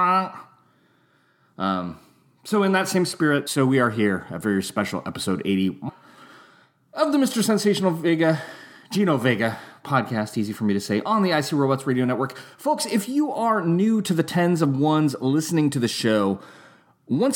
Um, so, in that same spirit, so we are here, a very special episode 80 of the Mr. Sensational Vega, Gino Vega podcast, easy for me to say, on the IC Robots Radio Network. Folks, if you are new to the tens of ones listening to the show, once